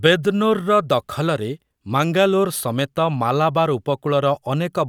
ବେଦ୍‌ନୋର୍‌ର ଦଖଲରେ ମାଙ୍ଗାଲୋର୍ ସମେତ ମାଲାବାର୍ ଉପକୂଳର ଅନେକ